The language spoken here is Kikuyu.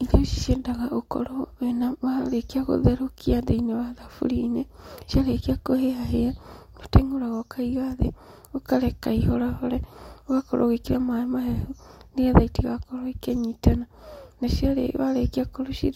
Irio ici ciendaga ũkorwo warĩkia gũtherũkia thĩinĩ wa thaburia-inĩ, ciarĩkia kũhĩa hĩa, nĩũteng'ũraga ũkaiga thĩ, ũkareka ihorahore. Ũgakorwo ũgĩkĩra maaĩ mahehu, nĩgetha itigakorwo ikĩnyitana, nacio warĩkia